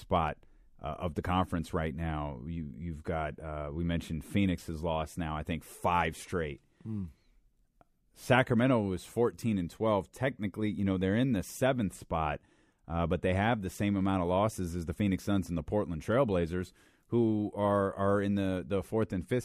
spot uh, of the conference right now. You, you've got, uh, we mentioned Phoenix has lost now, I think, five straight. Mm. Sacramento was 14 and 12. Technically, you know, they're in the seventh spot, uh, but they have the same amount of losses as the Phoenix Suns and the Portland Trailblazers, who are are in the the fourth and fifth